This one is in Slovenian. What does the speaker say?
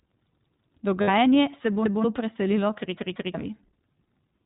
Dogajanje se bo nato preselilo k reki Dravi.